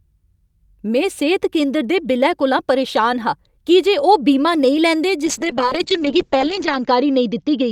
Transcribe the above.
में सेह्त केंदर दे बिल्लै कोला परेशान हा की जे ओह् बीमा नेईं लैंदे जिसदे बारे च मिगी पैह्लें जानकारी नेईं दित्ती गेई